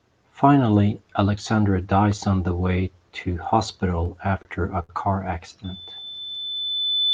Finally, Alexandre dies on the way to hospital after a car accident.